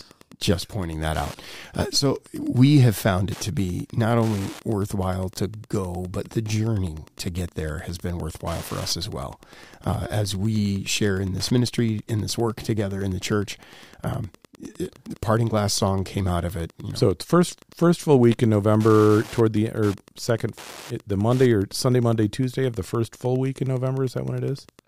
just pointing that out. Uh, so we have found it to be not only worthwhile to go, but the journey to get there has been worthwhile for us as well. Uh, as we share in this ministry, in this work together in the church, um, it, the parting glass song came out of it. You know. So first first full week in November, toward the or second it, the Monday or Sunday, Monday, Tuesday of the first full week in November. Is that when it is?